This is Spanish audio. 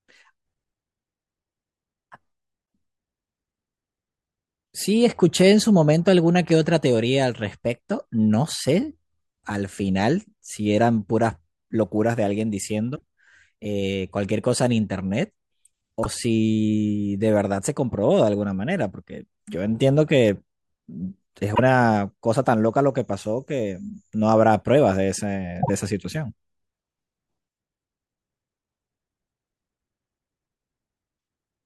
Sí, escuché en su momento alguna que otra teoría al respecto. No sé al final si eran puras locuras de alguien diciendo eh, cualquier cosa en internet o si de verdad se comprobó de alguna manera, porque yo entiendo que es una cosa tan loca lo que pasó que no habrá pruebas de ese, de esa situación.